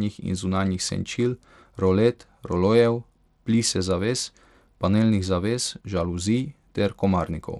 in zunanjih senčil, rolet, rolojev, plise zaves, panelnih zaves, žaluzij ter komarnikov.